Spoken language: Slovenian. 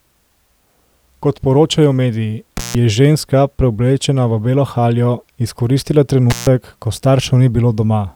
Kot poročajo mediji, je ženska, preoblečena v belo haljo, izkoristila trenutek, ko staršev ni bilo doma,